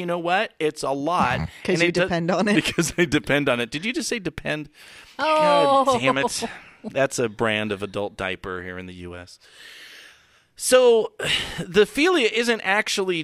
you know what? It's a lot. Because you depend does, on it. Because I depend on it. Did you just say depend? Oh. God damn it. That's a brand of adult diaper here in the U.S. So the philia isn't actually